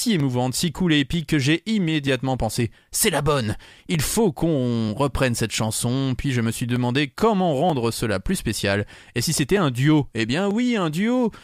si émouvante, si cool et épique que j'ai immédiatement pensé C'est la bonne Il faut qu'on reprenne cette chanson, puis je me suis demandé comment rendre cela plus spécial et si c'était un duo. Eh bien oui, un duo